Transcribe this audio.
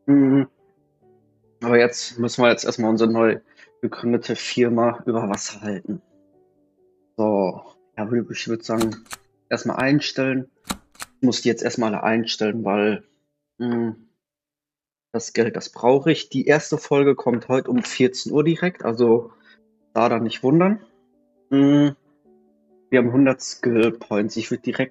Mhm. Aber jetzt müssen wir jetzt erstmal unsere neu gegründete Firma über Wasser halten. So, ja, ich würde sagen, erstmal einstellen. Ich muss die jetzt erstmal alle einstellen, weil mh, hm, das Geld, das brauche ich. Die erste Folge kommt heute um 14 Uhr direkt, also da dann nicht wundern. Mh, hm, wir haben 100 Skill Points. Ich würde direkt